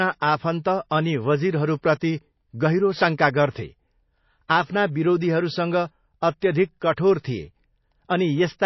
आफन्त अनि वजिरहरूप्रति गहिरो शङ्का गर्थे, आफ्ना विरोधीहरूसँग अत्यधिक कठोर थिए अनि यस्ता